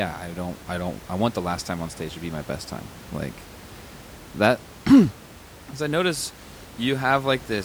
yeah, I don't, I don't, I want the last time on stage to be my best time. Like that, because I notice you have like